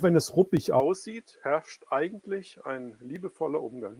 wenn es ruppig aussieht, herrscht eigentlich ein liebevoller Umgang